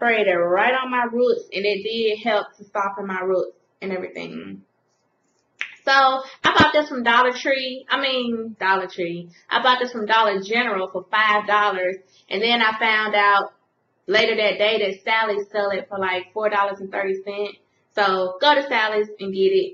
sprayed it right on my roots and it did help to soften my roots and everything. So I bought this from Dollar Tree. I mean Dollar Tree. I bought this from Dollar General for five dollars, and then I found out later that day that Sally's sell it for like four dollars and thirty cent. So go to Sally's and get it